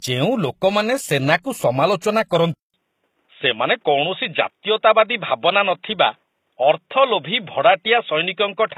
ଯେଉଁ ଲୋକମାନେ ସେନାକୁ ସମାଲୋଚନା କରନ୍ତି ସେମାନେ କୌଣସି ଜାତୀୟତାବାଦୀ ଭାବନା ନଥିବା ଅର୍ଥଲୋଭୀ ଭଡ଼ାଟିଆ ସୈନିକଙ୍କ